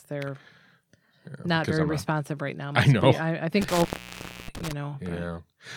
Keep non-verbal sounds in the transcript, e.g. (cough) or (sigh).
their not very responsive right now. (laughs) Must I know. Be, I, I, think know. But. Yeah.